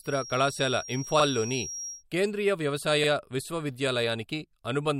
కళాశాల ఇంఫాల్ లోని కేంద్రీయ వ్యవసాయ విశ్వవిద్యాలయానికి